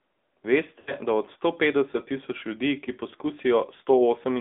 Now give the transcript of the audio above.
Veste, da od sto petdeset tisoč ljudi, ki poskusijo, sto